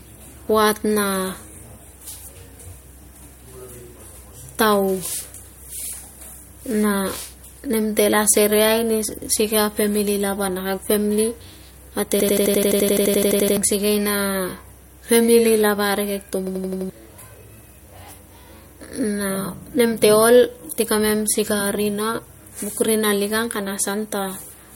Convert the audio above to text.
Puat na taug na nemtela sereai ni sikei a famili lava. na kag famili kate mang sikei a famili lava arigek tuman na nemte ol si kamem sikei a rina, vuk rina lik ang kana asan ta